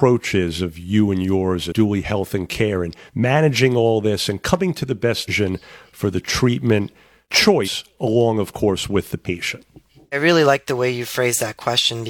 approach is of you and yours Duly Health and Care and managing all this and coming to the best decision for the treatment choice along of course with the patient? I really like the way you phrase that question